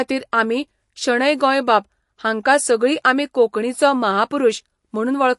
खातीर आमी शणै गोंयबाब हांका सगळी आमी कोंकणीचो महापुरुश म्हणून वळखतात.